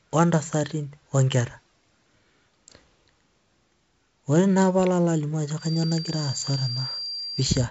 ontasati onkera ore na palo alimu ajo kanyio nagira aasa tenapisha